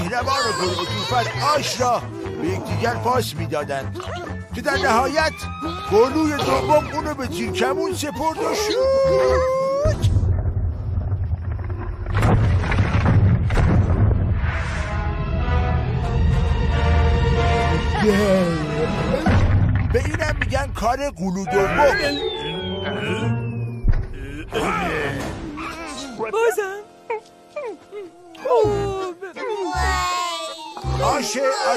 مهربان و گروه توفت آش را به یکدیگر پاس میدادند که در نهایت گلوی دوم اونو به تیرکمون سپرد و شد به اینم میگن کار گلودومو بازم خب. آشه